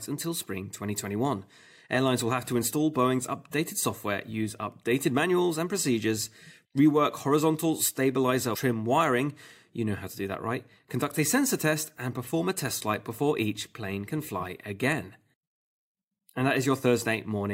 until spring 2021. Airlines will have to install Boeing's updated software, use updated manuals and procedures, rework horizontal stabilizer trim wiring, you know how to do that, right? Conduct a sensor test and perform a test flight before each plane can fly again. And that is your Thursday morning